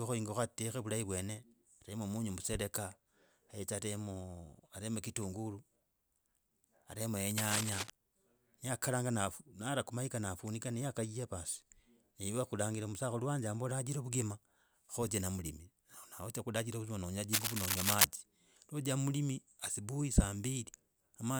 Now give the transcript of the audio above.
ingoko ateke vulahi vwene, areke ungu mseroka yetse atemo, aremo kitunguu, aremo enyanya ni yakakaranga nafu, naraa kumahiga nafunika kaye baas ne ive akuranjira msakhulu wanje amba orajire vugima khodzie namulimi nawe adzia nangwaa madzi